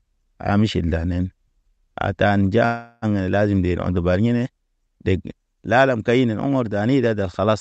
A miʃil danen, a tan njaŋ lazim de ɔnde bar ine, deg, lalam kayin ɔŋgɔr dani dar kalas